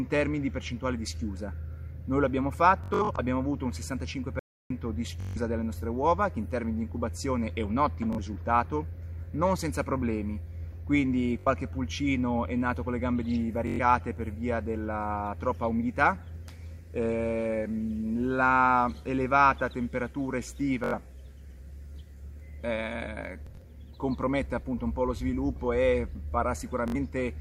termini di percentuale di schiusa. Noi l'abbiamo fatto, abbiamo avuto un 65% di schiusa delle nostre uova, che in termini di incubazione è un ottimo risultato, non senza problemi. Quindi qualche pulcino è nato con le gambe divaricate per via della troppa umidità, Ehm, la elevata temperatura estiva eh, compromette appunto un po' lo sviluppo e farà sicuramente